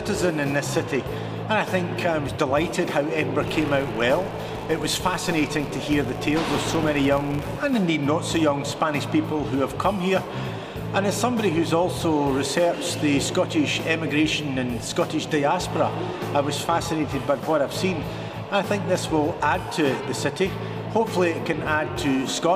citizen in this city. And I think I was delighted how Edinburgh came out well. It was fascinating to hear the tales of so many young and indeed not so young Spanish people who have come here and as somebody who's also researched the Scottish emigration and Scottish diaspora, I was fascinated by what I've seen. I think this will add to the city Hopefully it can add to